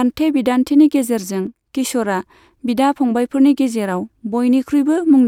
दान्थे बिदान्थेनि गेजेरजों, किश'रआ बिदा फंबायफोरनि गेजेराव बयनिख्रुइबो